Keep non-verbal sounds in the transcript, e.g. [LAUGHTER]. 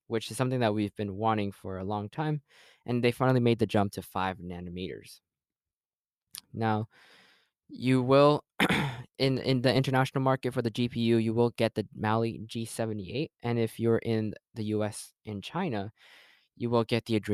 which is something that we've been wanting for a long time. And they finally made the jump to five nanometers. Now, you will, [CLEARS THROAT] in, in the international market for the GPU, you will get the Mali G78. And if you're in the US and China, you will get the